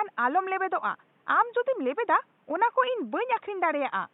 ᱟᱞᱚᱢ ᱞᱮᱵᱮᱫᱚᱜᱼᱟ ! ᱟᱢ ᱡᱩᱫᱤᱢ ᱞᱮᱵᱮᱫᱟ ᱚᱱᱟᱠᱚ ᱤᱧ ᱵᱟᱹᱧ ᱟᱹᱠᱷᱨᱤᱧ ᱫᱟᱲᱮᱭᱟᱜᱼᱟ